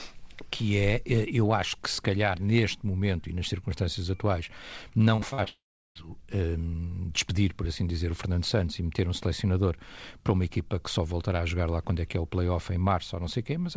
que é, eh, eu acho que se calhar neste momento e nas circunstâncias atuais não faz sentido hum, despedir, por assim dizer, o Fernando Santos e meter um selecionador para uma equipa que só voltará a jogar lá quando é que é o playoff em março ou não sei quem, mas